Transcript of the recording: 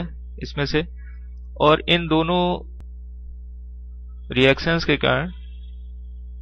इसमें से और इन दोनों रिएक्शंस के कारण